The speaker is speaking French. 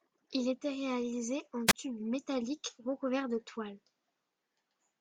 Il était réalisé en tubes métalliques recouverts de toile.